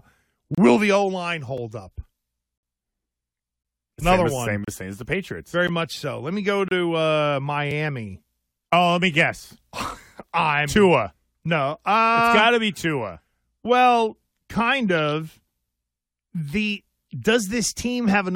will the O line hold up? Another same one. As, same as same as the Patriots. Very much so. Let me go to uh, Miami. Oh, let me guess. I'm Tua. No, uh, it's got to be Tua. Well, kind of. The does this team have